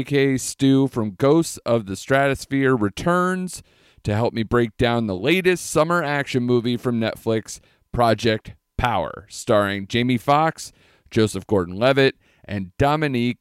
aka Stew from Ghosts of the Stratosphere, returns to help me break down the latest summer action movie from Netflix, Project Power, starring Jamie Foxx, Joseph Gordon Levitt, and Dominique